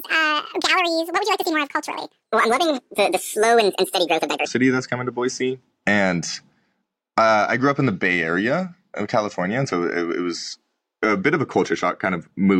uh, galleries. What would you like to see more of culturally? Well, I'm loving the the slow and, and steady growth of diversity that's coming to Boise. And uh, I grew up in the Bay Area of California, and so it, it was a bit of a culture shock, kind of